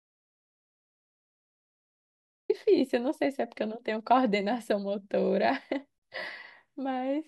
difícil, eu não sei se é porque eu não tenho coordenação motora, mas